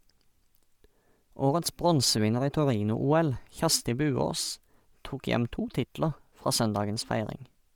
Årets bronsevinner i Torino-OL , Kjersti Buaas tok hjem to titler fra søndagens feiring.